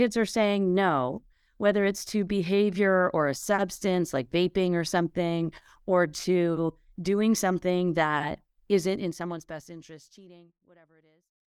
kids are saying no, whether it's to behavior or a substance like vaping or something, or to doing something that isn't in someone's best interest, cheating, whatever it is,